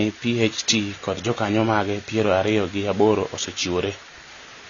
ni PHT kod jokanyo mage piero ariyo gi aboro osechiwore